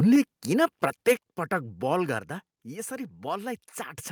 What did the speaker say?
उनले किन प्रत्येक पटक बल गर्दा यसरी बललाई चाट्छन्